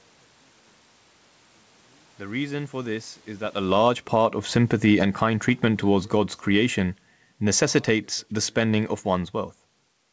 The reason for this is that a large part of sympathy and kind treatment towards God's creation necessitates the spending of one's wealth.